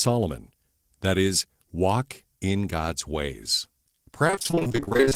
Solomon that is, walk in God's ways. Perhaps one of the greatest